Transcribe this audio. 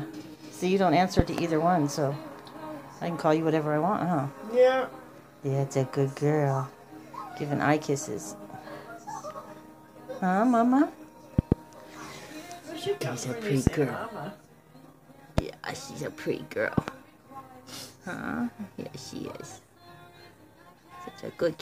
See, you don't answer to either one, so I can call you whatever I want, huh? Yeah. Yeah, it's a good girl. Giving eye kisses. Huh, Mama? She's a pretty girl. Yeah, she's a pretty girl. Huh? Yes, she is. Such a good